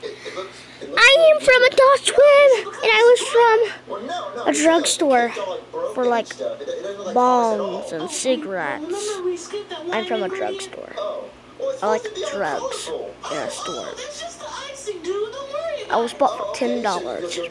I am from Swim, and I was from a drugstore for like bombs and cigarettes. I'm from a drugstore. I like drugs in a store. I was bought for ten dollars.